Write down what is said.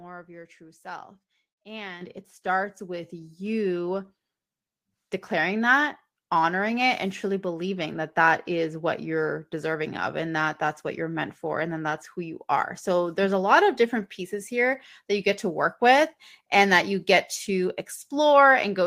of your true self. And it starts with you declaring that, honoring it, and truly believing that that is what you're deserving of and that that's what you're meant for. And then that's who you are. So there's a lot of different pieces here that you get to work with and that you get to explore and go